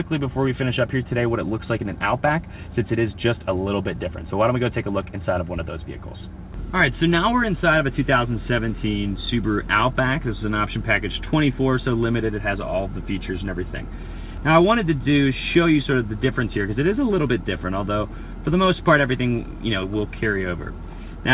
before we finish up here today what it looks like in an Outback since it is just a little bit different. So why don't we go take a look inside of one of those vehicles. All right, so now we're inside of a 2017 Subaru Outback. This is an option package 24, so limited. It has all the features and everything. Now I wanted to do show you sort of the difference here because it is a little bit different, although for the most part everything you know will carry over.